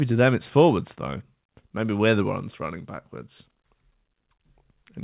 to them it's forwards though. Maybe we're the ones running backwards.